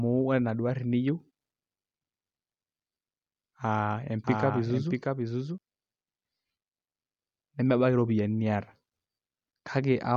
ore enaduo arri niyieu aa empik up Isuzu nemebaiki iropiyani niata kake